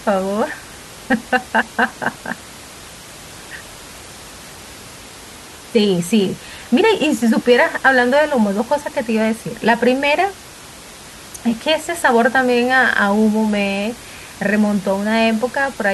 favor. Sí, sí. Mira, y si supieras, hablando del humo, dos cosas que te iba a decir. La primera Es que ese sabor también a, a humo me remontó a una época por